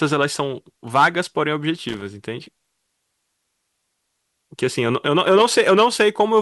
elas são vagas, porém objetivas, entende? Que assim, eu não, eu não, eu não sei, eu não sei como eu